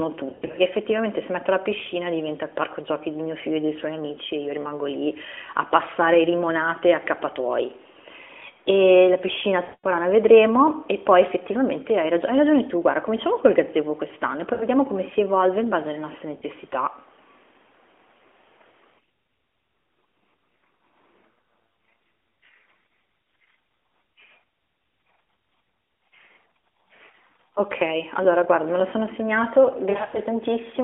tutti, perché effettivamente se metto la piscina diventa il parco giochi di mio figlio e dei suoi amici e io rimango lì a passare limonate a accappatoi. E la piscina temporanea vedremo e poi effettivamente hai ragio- hai ragione tu, guarda, cominciamo col gazebo quest'anno e poi vediamo come si evolve in base alle nostre necessità. Ok, allora guarda, me lo sono segnato, grazie tantissimo,